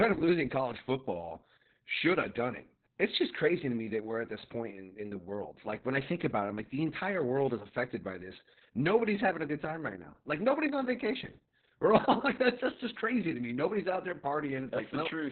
of losing college football should have done it. It's just crazy to me that we're at this point in, in the world. Like when I think about it, I'm like, the entire world is affected by this. Nobody's having a good time right now. Like nobody's on vacation. We're all that's, just crazy to me. Nobody's out there partying. It's that's like the nope, truth.